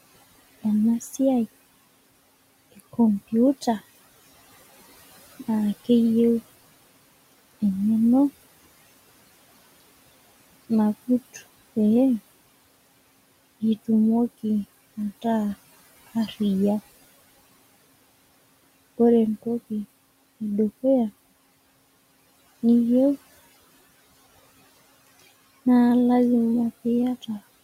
enasia enlomputa na keyieu engeno nagut peyie itumoki ataa ariyia ore entoki edukuya niyieu na lasima oiata